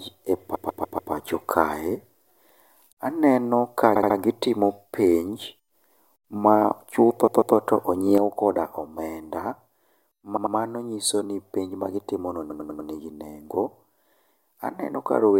e pacho kae. Aneno ka gitimo penj ma chutho to on syiew koda omenda. Mano nyiso ni penj ma gitimono nigi nengo. Aneno ka